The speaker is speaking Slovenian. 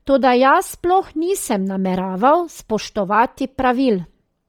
Toda jaz sploh nisem nameraval spoštovati pravil.